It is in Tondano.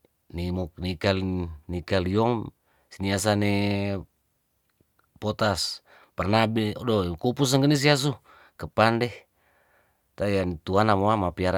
nimuk nikel nikel yong siniasane potas, pernah be odoh kopus senggeni siasu kepande tayan tuana moama piara